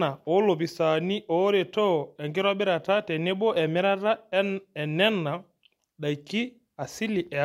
oo lopisaani ooretoo enkitobirata tenebo emirata enena daiki asili e